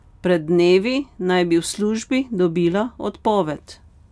Pred dnevi naj bi v službi dobila odpoved.